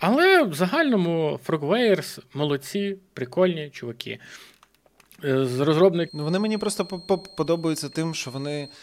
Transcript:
Але в загальному Frogwares молодці, прикольні чуваки. Е, з розробник... Ну, вони мені просто подобаються тим, що вони.